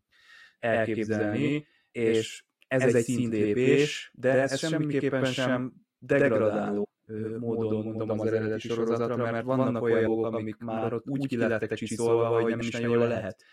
elképzelni, és ez egy szintlépés, de ez semmiképpen sem degradáló módon mondom az eredeti sorozatra, mert vannak olyan dolgok, amik már ott úgy kilettek csiszolva, hogy nem is nagyon lehet